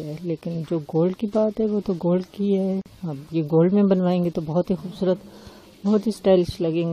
ہے لیکن جو گولڈ کی بات ہے وہ تو گولڈ کی ہے آپ یہ گولڈ میں بنوائیں گے تو بہت ہی خوبصورت بہت ہی اسٹائلش لگیں